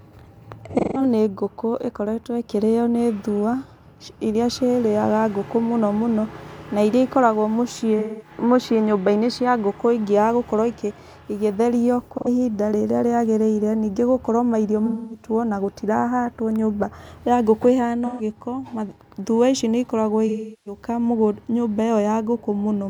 ĩno nĩ ngũkũ ĩkoretwo ĩkĩrĩo nĩ thua, irĩa cirĩaga ngũkũ mũno mũno, na irĩa ikoragwo mũciĩ mũciĩ nyũmba-inĩ cia ngũkũ ingĩaga gũkorwo igĩtherio kwa ihinda rĩrĩa rĩagĩrĩre. Ningĩ gũkorwo mairio maraitwo, na gũtirahatwo nyũmba ya ngũkũ ĩhana gĩko. Thua ici nĩ ikoragwo nyũmba ĩyo ya ngũkũ mũno